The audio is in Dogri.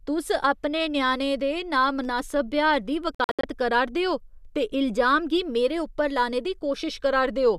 तुस अपने ञ्याणे दे नामनासब ब्यहार दी वकालत करा 'रदे ओ ते इलजाम गी मेरे उप्पर लाने दी कोशश करा' रदे ओ।